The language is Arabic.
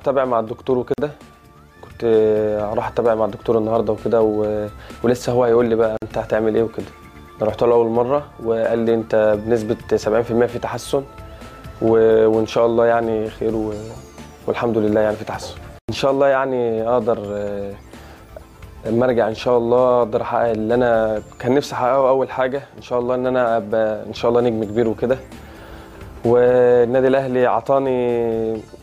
اتابع مع الدكتور وكده كنت آه، راح اتابع مع الدكتور النهارده وكده و... ولسه هو هيقول لي بقى انت هتعمل ايه وكده رحت له اول مره وقال لي انت بنسبه 70% في تحسن و... وان شاء الله يعني خير و... والحمد لله يعني في تحسن ان شاء الله يعني اقدر آه، لما ارجع ان شاء الله اقدر احقق اللي انا كان نفسي احققه اول حاجه ان شاء الله ان انا ابقى ان شاء الله نجم كبير وكده والنادي الاهلي اعطاني